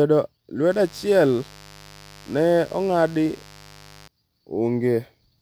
Lwedo achiel ne ong'adi, oonge.